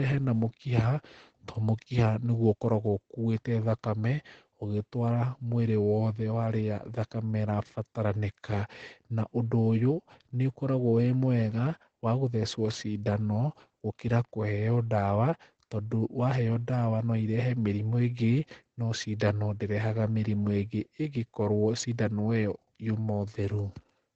hĩna mũkiha, to mũkiha nĩgũo ũkoragwo ũkũĩte thakame, ũgĩtwara mwĩrĩ wothe harĩũ thakame ĩrabatarĩnĩka. Na ũndũ ũyũ nĩũkoragwo wĩ mwega, wa gũthecwo cindano gũkĩra kũheo ndawa, tondũ waheo ndawa noirehe mĩrimũ ĩngĩ, no cindano ndĩrehaga mĩrimũ ĩngĩ, ĩngĩkorwo cindano ĩyo yũma o therũ.